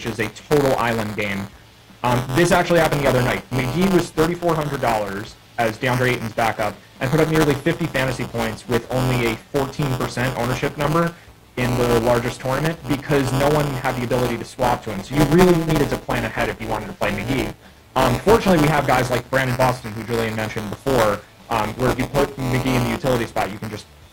is a total island game. Um, this actually happened the other night. McGee was $3,400 as DeAndre Ayton's backup and put up nearly 50 fantasy points with only a 14% ownership number in the largest tournament because no one had the ability to swap to him. So you really needed to plan ahead if you wanted to play McGee. Um, fortunately, we have guys like Brandon Boston, who Julian mentioned before, um, where if you put McGee in the utility spot, you can just